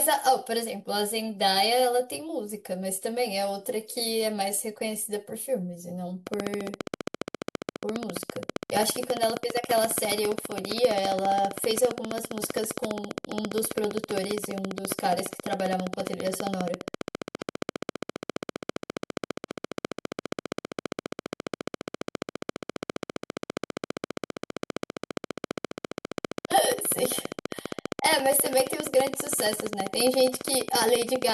a- ó, por exemplo, a Zendaya, ela tem música, mas também é outra que é mais reconhecida por filmes e não por, por música. Eu acho que quando ela fez aquela série Euforia, ela fez algumas músicas com um dos produtores e um dos caras que trabalhavam com a trilha sonora. Sim. É, mas também tem os grandes sucessos, né? Tem gente que a Lady